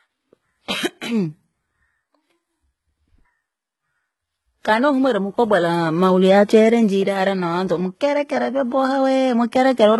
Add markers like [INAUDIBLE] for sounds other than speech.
[NOISE] kana uhumwire mukobola mauli yachere njira hara naanza mkerakera vyabhoha weee! Mukerakera